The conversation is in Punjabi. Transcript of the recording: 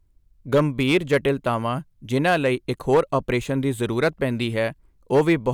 ਗੰਭੀਰ ਜਟਿਲਤਾਵਾਂ ਜਿਨ੍ਹਾਂ ਲਈ ਇੱਕ ਹੋਰ ਅਪਰੇਸ਼ਨ ਦੀ ਜ਼ਰੂਰਤ ਪੈਂਦੀ ਹੈ, ਉਹ ਵੀ